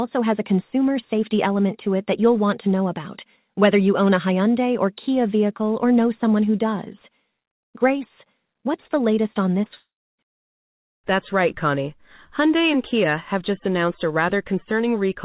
also has a consumer safety element to it that you'll want to know about, whether you own a Hyundai or Kia vehicle or know someone who does. Grace, what's the latest on this That's right, Connie. Hyundai and Kia have just announced a rather concerning recall